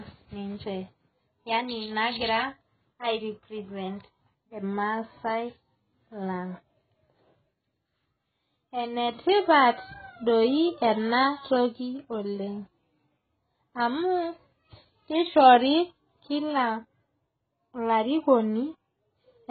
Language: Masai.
ninche yaani nagira ai represent ilmasaai lang enetipat doi ena toki oleng amu kishori kila olarikoni